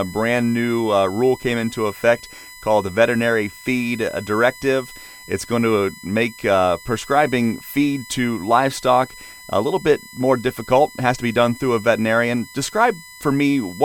brand new uh, rule came into effect called the Veterinary Feed uh, Directive. It's going to make uh, prescribing feed to livestock a little bit more difficult. It has to be done through a veterinarian. Describe for me what